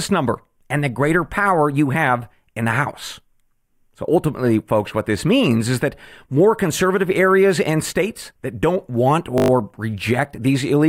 number and the greater power you have in the House. So ultimately, folks, what this means is that more conservative areas and states that don't want or reject these